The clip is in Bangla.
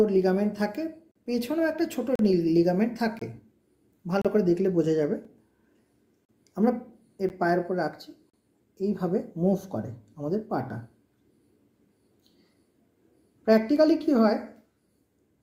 লিগামেন্ট থাকে পেছনেও একটা ছোটো লিগামেন্ট থাকে ভালো করে দেখলে বোঝা যাবে আমরা এর পায়ের উপর রাখছি এইভাবে মুভ করে আমাদের পাটা প্র্যাকটিক্যালি কি হয়